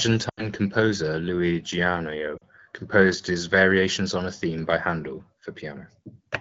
Argentine composer Luis Gianneo composed his "Variations on a Theme by Handel" for piano.